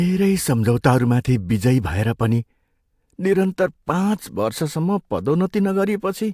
धेरै सम्झौताहरूमाथि बिजयी भएर पनि निरन्तर पाँच वर्षसम्म पदोन्नती नगरिएपछि